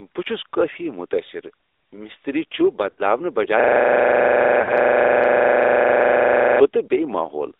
بہٕ چھس کٲفی متٲثر مِسترۍ چھُ بدلاونہٕ بجایہ بہٕ تہٕ بییہ ماحول۔